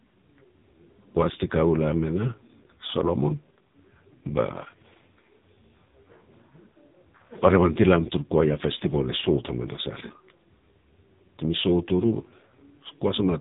Poaj ti ka u lam e nah, Solomon ba, barevan ti lam taru Choir Festival e sot hamas ar. Ti me sot u ru, koas a ma